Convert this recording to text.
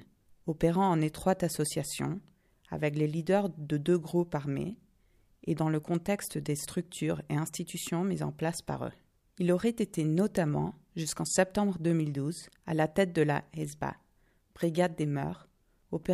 opérant en étroite association avec les leaders de deux groupes armés et dans le contexte des structures et institutions mises en place par eux. Il aurait été notamment, jusqu'en septembre 2012, à la tête de la HESBA, brigade des mœurs,